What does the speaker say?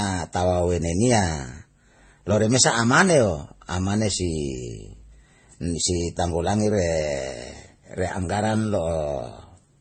tawawene niya loremesa amane amane si si tanggulangi re re anggaran lo'o